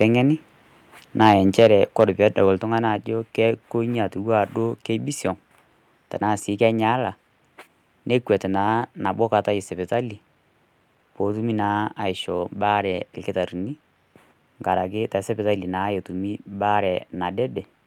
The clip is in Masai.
naiteg'eni naa enchere kore pee edol oltung'ani ajo kelo ninye atiu anaa keibisiong' tanaa sii kenyaala, nekwet naa nabo kata esipitali, pee etumi naa aishoo mbaare ilkitarini, nkaraki te sipitali naa etumi baare nadede,